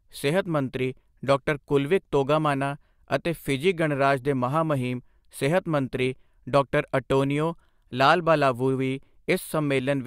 ਸਿਹਤ ਮੰਤਰੀ ਡਾ. ਕੁਲਵਿਕ ਤੋਗਾਮਾਨਾ ਅਤੇ ਫਿਜੀ ਗਣਰਾਜ ਦੇ ਮਹਾਮਹਿਤ ਸਿਹਤ ਮੰਤਰੀ ਡਾ. ਅਟੋਨਿਓ ਲਾਲਬਾਲਾਵੂ ਵੀ ਇਸ ਸੰਮੇਲਨ